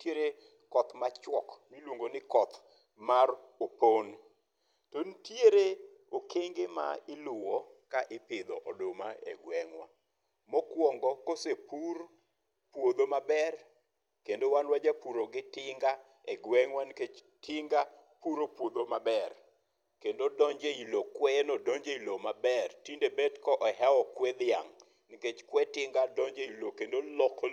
nitiere koth ma chwok mi iluongo ni koth mar opon. To niere okenge ma iluwo ka ipidho oduma e gweng' wa. Mokuongo kosepur puodho maber kendo wan wa ja puro gi tinga e gweng' wa nikech tinga puro puodho maber kendo donjo e loo kweye donjo e i loo maber tinde bet ko ohewo kwe dhiang nikech kwe tinga donjo e loo kendo oloko